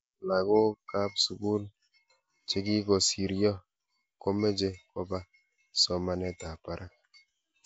lagookab sugul chegigosiryo komeche kobaa somanetab barak